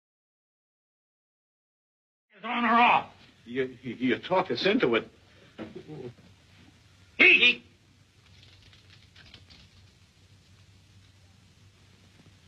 I'll just stand while you eat. Sit down with your head on or off. You, you talk us into it.